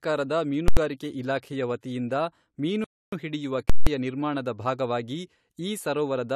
ಸರ್ಕಾರದ ಮೀನುಗಾರಿಕೆ ಇಲಾಖೆಯ ವತಿಯಿಂದ ಮೀನುಹಿಡಿಯುವ ಕೆರೆಯ ನಿರ್ಮಾಣದ ಭಾಗವಾಗಿ ಈ ಸರೋವರದ